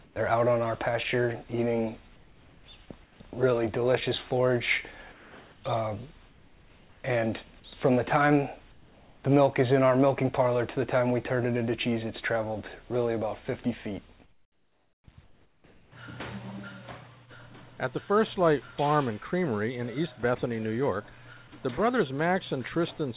They're out on our pasture eating really delicious forage. Uh, and from the time the milk is in our milking parlor to the time we turn it into cheese, it's traveled really about 50 feet. At the First Light Farm and Creamery in East Bethany, New York, the brothers Max and Tristan